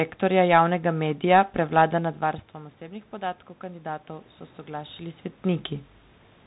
direktorja javnega medija prevlada nad varstvom osebnih podatkov kandidatov, so soglašali svetniki.